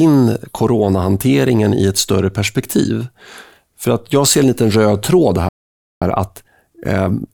in coronahanteringen i ett större perspektiv. För att jag ser en liten röd tråd här att ehm,